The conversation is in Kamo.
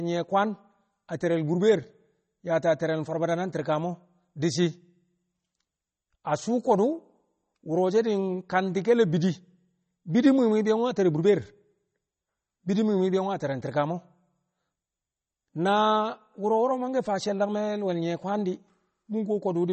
nyi̱ye̱ kwaan a te̱re̱l burbeer yaata te̱re̱l farfada na tirkamo di̱ shi̱, a suu ko̱du̱, wu̱ro̱ she̱ di̱ kanti̱ke̱l le̱ bidi. Bidi mwi̱i̱ mwi̱i̱ bi̱yo̱ko̱ a te̱re̱ burbeer, bidi mwi̱i mwi̱i̱ bi̱yo̱ko̱ a te̱re̱n tirkamo na wu̱ro̱ wo̱ro̱ mangke̱ faa she̱l dangme̱ we̱l nyi̱ye̱ kwaan di̱ mu̱ kuwo a ko̱du̱